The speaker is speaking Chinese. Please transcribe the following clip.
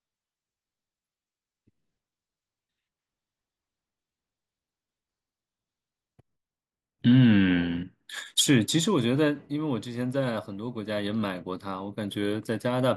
嗯，是。其实我觉得在，因为我之前在很多国家也买过它，我感觉在加拿大